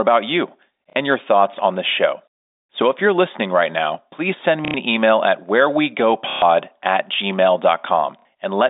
about you and your thoughts on the show. So if you're listening right now, please send me an email at wherewegopod at gmail.com and let